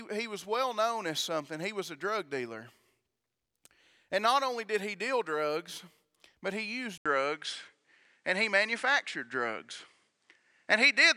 he was well known as something. He was a drug dealer. And not only did he deal drugs, but he used drugs and he manufactured drugs. And he did